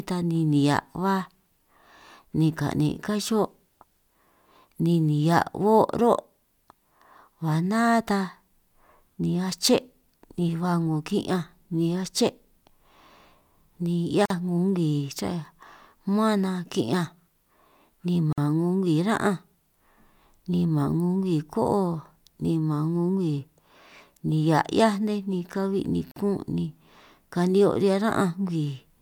ta ni nihia' baj, ni ka'nin' kán xihiój ni nihia' o' ró' ba ná ta ni aché' ni ba 'ngo ki'ñanj ni aché' ni 'hiaj 'ngo ngwii xa man nej ki'ñanj, ni man 'ngo ra'ánj ni man 'ngo ko'o, ni man 'ngo ngwi nihia' 'hiaj nej ni kabi' ni kun' ni ka'anj ni'hio' ñan ra'anj ngwii.